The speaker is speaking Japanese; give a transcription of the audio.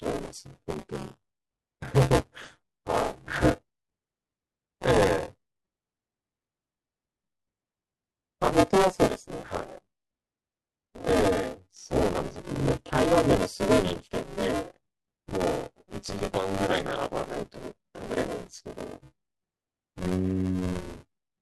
違いますね。本当に。はい。ええ。あ、元はそうですね。はい。ええ、そうなんです。で、台湾でもすごい人気店で、もう1時間ぐらい並ばないと食べれないんですけど。うーん。